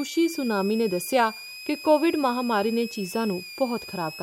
tsunami ਨੇ ਦੱਸਿਆ ਕਿ ਕੋਵਿਡ ਮਹਾਮਾਰੀ ਨੇ ਚੀਜ਼ਾਂ ਨੂੰ ਬਹੁਤ ਖਰਾਬ